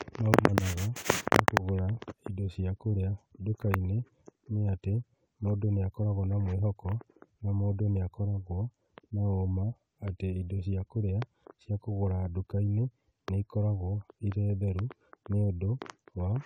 maumanaga na kũgũra indo cia kũrĩa ndũka-inĩ nĩ atĩ, mũndũ nĩ akoragwo na mwĩhoko, na mũndũ nĩakoragwo na ũũma atĩ indo cia kũrĩa cia kũgũra nduka-inĩ nĩ ikoragwo irĩ theru nĩũndũ wa